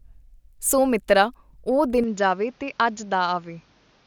ਸੋ ਮਿੱਤਰਾ, ਉਹ ਦਿੱਨ ਜਾਵੇ ਤੇ ਅੱਜ ਦਾ ਆਵੇ.